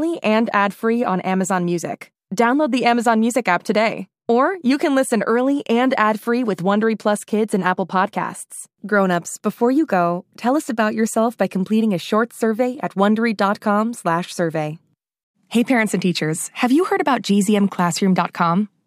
early and ad-free on Amazon Music. Download the Amazon Music app today. Or you can listen early and ad-free with Wondery Plus Kids and Apple Podcasts. Grown-ups, before you go, tell us about yourself by completing a short survey at wondery.com/survey. Hey parents and teachers, have you heard about gzmclassroom.com?